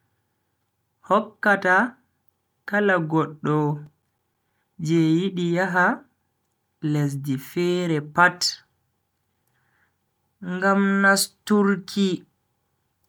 hokkata kala goddo je yidi yaha lesdi fere pat Ngam nasturki